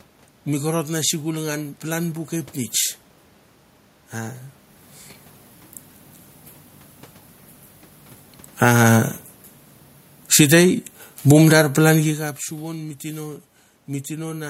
Mi korot na sikul ngann balan bu kepnets. A a sitei bu mandar palan gi kap suvon mi tino mi tino na